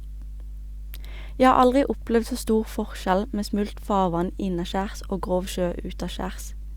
Jeg har aldri opplevd så stor forskjell med smult farvann innaskjærs og grov sjø utaskjærs.